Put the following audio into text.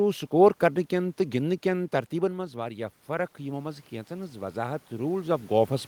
score کرنِہٕ كین تہٕ گِنٛدنِہٕ کین ترتیبن منٛز واریٛاہ فرق، یِمَو منٛز کینٛژن ہِنٛز وضاحت رولز آف گالفَس منٛز